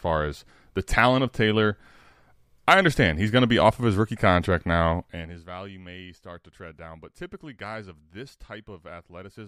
far as the talent of Taylor. I understand he's going to be off of his rookie contract now, and his value may start to tread down. But typically, guys of this type of athleticism,